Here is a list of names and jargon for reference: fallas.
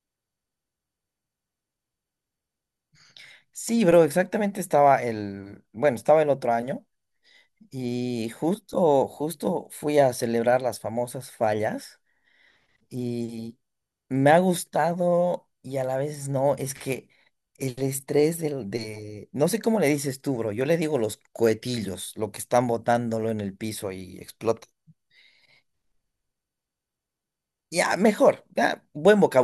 Sí, bro, exactamente estaba el, bueno, estaba el otro año y justo, justo fui a celebrar las famosas fallas y me ha gustado y a la vez no, es que el estrés del, de, no sé cómo le dices tú, bro, yo le digo los cohetillos, lo que están botándolo en el piso y explota. Ya, mejor, ya, buen